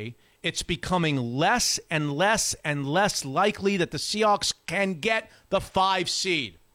It's becoming less and less and less likely that the Seahawks can get the five seed.